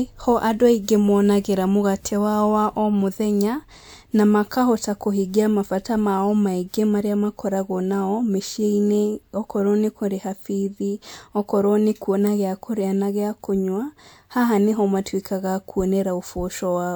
nĩho andũ aingĩ monagĩra mũgate wao wa o mũthenya, na makahota kũhingia mabata mao maingĩ marĩa makoragwo namo mĩciĩnĩ okorwo nĩ kũrĩha bithi, okorwo nĩ kuona gĩa kũrĩa na gĩa kũnyua, haha nĩho matuĩkaga a kuonera ũboco wao,